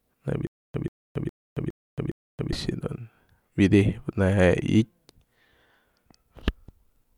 nebia a'ax dun widtyjpë nëjë i'itë.